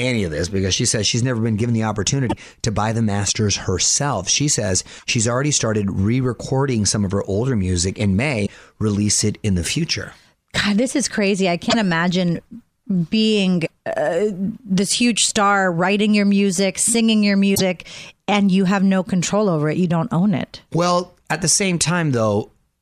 any of this because she says she's never been given the opportunity to buy the masters herself. She says she's already started re recording some of her older music and may release it in the future. God, this is crazy. I can't imagine being uh, this huge star, writing your music, singing your music, and you have no control over it. You don't own it. Well, at the same time, though,